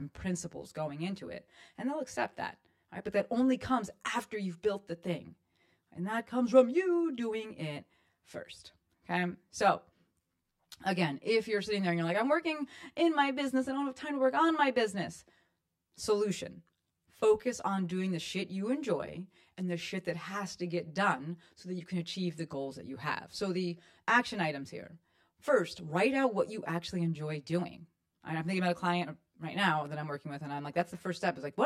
and principles going into it. And they'll accept that. Right? But that only comes after you've built the thing. And that comes from you doing it first. Okay. So again, if you're sitting there and you're like, I'm working in my business, I don't have time to work on my business. Solution focus on doing the shit you enjoy and the shit that has to get done so that you can achieve the goals that you have. So, the action items here first, write out what you actually enjoy doing. I'm thinking about a client right now that I'm working with, and I'm like, that's the first step is like, what